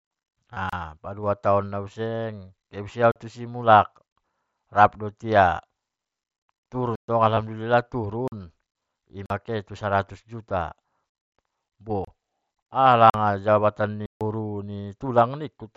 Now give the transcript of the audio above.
padua taon na buseng lek kehe au tusi mulak rap dohot ia, turun tong alhamdulillah turun muli kehe tu saratus juta, ahalai jabatan ni boru ni tulang nikku